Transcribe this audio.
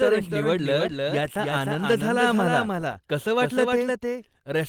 Restaurant निवडलं याचा आनंद झाला आम्हाला. कसं वाटलं ते?